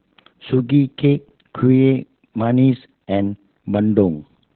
Sugee Cake kuih and bandung